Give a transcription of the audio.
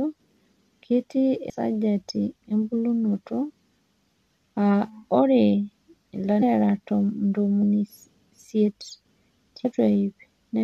keiti esajata ebulunoto ( aa ore ilanterera ntomoni isiet tiatwa iip